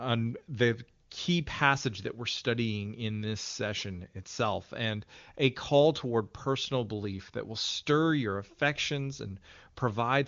on the key passage that we're studying in this session itself and a call toward personal belief that will stir your affections and provide